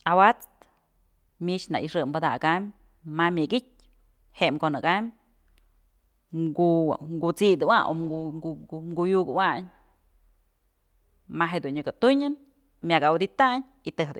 Awa'ts mich nëyxë padakäym ma'a myëk i'tyë jem konëkaym ku'u kut'sidaëwayn kuyukëwayn maje'e dun nyëkë tunyën myak awëdytayn y të najk